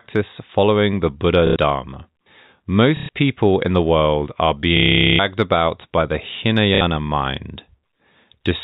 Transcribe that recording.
practice following the Buddha Dharma. Most people in the world are being dragged about by the Hinayana mind,